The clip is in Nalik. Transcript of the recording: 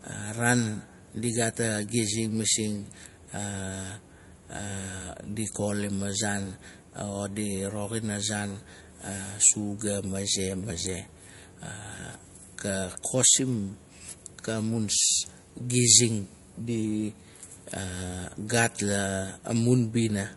Araan di gaat a gizing. masing di kolim a zaan. o di roxin a zaan, a suga maze. maze, ka kosim ka mun gizing di gat la mun bina